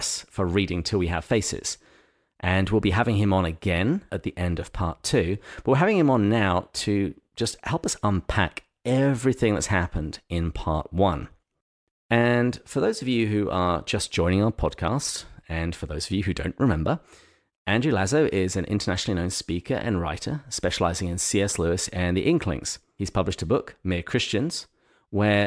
us for reading Till We Have Faces. And we'll be having him on again at the end of part two. But we're having him on now to just help us unpack everything that's happened in part one. And for those of you who are just joining our podcast, and for those of you who don't remember, Andrew Lazo is an internationally known speaker and writer specializing in C.S. Lewis and the Inklings. He's published a book, Mere Christians, where